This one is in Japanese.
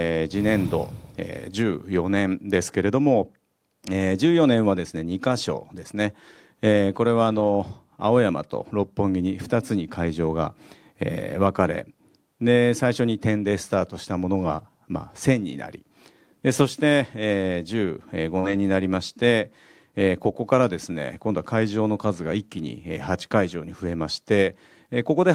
ー、次年度、えー、14年ですけれども、えー、14年はですね2箇所ですね、えー、これはあの青山と六本木に2つに会場が、えー、分かれで最初に点でスタートしたものがまあ、1000になりでそして、えー、15年になりまして、えー、ここからですね今度は会場の数が一気に8会場に増えまして、えー、ここで